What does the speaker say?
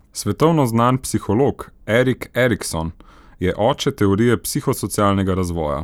Svetovno znan psiholog Erik Erikson je oče teorije psihosocialnega razvoja.